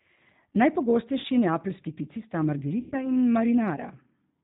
Najpogostejši neapeljski pici sta margerita in marinara.